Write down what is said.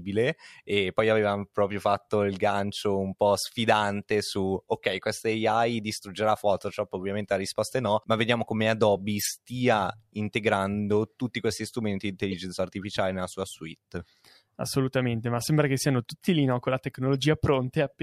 e poi avevamo proprio fatto il gancio un po' sfidante su ok, questa AI distruggerà Photoshop, ovviamente la risposta è no, ma vediamo come Adobe stia integrando tutti questi strumenti di intelligenza artificiale nella sua suite chat. Assolutamente, ma sembra che siano tutti lì no, con la tecnologia pronta e appena